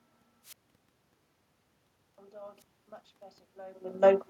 I would argue much better global and local